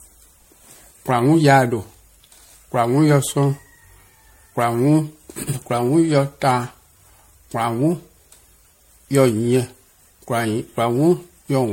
:kwlaa :mm'-yor-eh :due', :kwlaa :mm'-yor 'sororn', :kwlaa :mm'-yor taan, :kwlaa :mm'-yor nyieh, :kwlaa :mm'-yor